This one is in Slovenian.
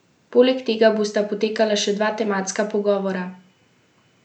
Poleg tega bosta potekala še dva tematska pogovora.